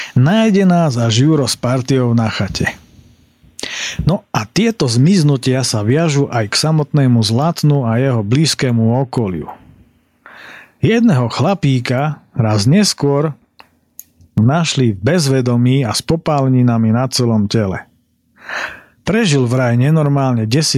Nájde nás až Juro s partiou na chate. No a tieto zmiznutia sa viažu aj k samotnému Zlatnu a jeho blízkému okoliu. Jedného chlapíka raz neskôr našli v bezvedomí a s popálninami na celom tele. Prežil vraj nenormálne desivý